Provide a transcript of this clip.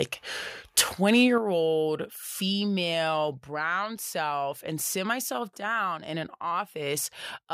20 year old female brown self and sit myself down in an office